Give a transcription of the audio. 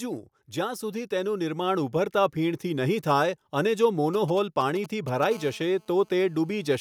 બીજું, જ્યાં સુધી તેનું નિર્માણ ઊભરતા ફીણથી નહીં થાય, અને જો મોનોહોલ પાણીથી ભરાઈ જશે તો તે ડૂબી